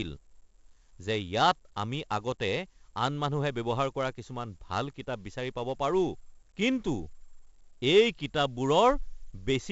যে ইয়াত আমি আগতে আন মানুহে ব্যৱহাৰ কৰা কিছুমান ভাল কিতাপ বিচাৰি পাব পাৰোঁ কিন্তু এই কিতাপবোৰৰ